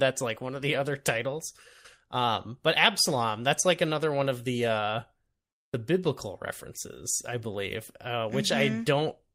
that's like one of the other titles. Um, but Absalom, that's like another one of the uh, the biblical references, I believe, uh, which mm-hmm. I don't